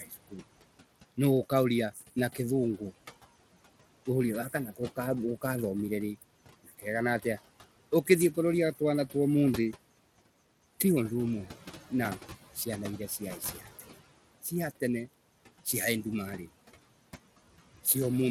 skuiu. Ni ugakauria na kithingo, urie gaka nako ko kathomire ri. na keganata atia. Ukithi kuroria twana tuo umuthi, ti, undu umwe na ciana iria ciai tene. Cia tene ciai ndumari. Cia umuthi